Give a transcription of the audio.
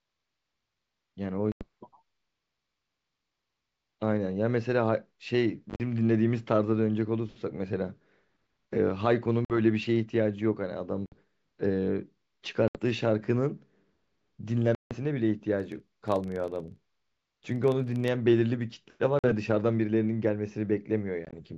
Yani o aynen. Ya mesela ha- şey bizim dinlediğimiz tarza dönecek olursak mesela e, Hayko'nun böyle bir şeye ihtiyacı yok hani adam e, çıkarttığı şarkının dinlenmesine bile ihtiyacı kalmıyor adamın. Çünkü onu dinleyen belirli bir kitle var ve dışarıdan birilerinin gelmesini beklemiyor yani